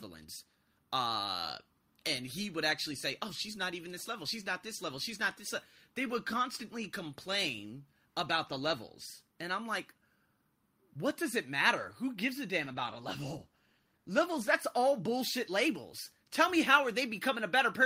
Netherlands, uh, and he would actually say, "Oh, she's not even this level, she's not this level, she's not this." Le-. They would constantly complain about the levels, and I'm like, "What does it matter? Who gives a damn about a level? Levels? That's all bullshit labels." Tell me how are they becoming a better